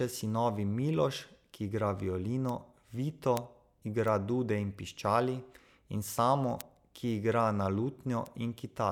sinovi Miloš, ki igra violino, Vito, igra dude in piščali, in Samo, ki igra na lutnjo in kitaro.